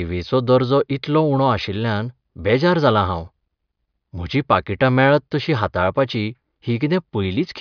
सेवेचो दर्जो इतलो उणो आशिल्ल्यान बेजार जालां हांव. म्हजी पाकिटां मेळत तशीं हाताळपाची ही कितें पयलीच